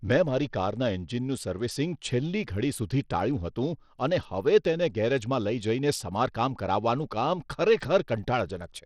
મેં મારી કારના એન્જિનનું સર્વિસિંગ છેલ્લી ઘડી સુધી ટાળ્યું હતું અને હવે તેને ગેરેજમાં લઈ જઈને સમારકામ કરાવવાનું કામ ખરેખર કંટાળાજનક છે.